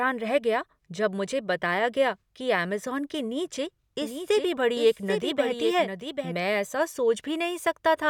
रह गया जब मुझे बताया गया कि अमेज़न के नीचे इससे भी बड़ी एक नदी बहती है। मैं ऐसा सोच भी नहीं सकता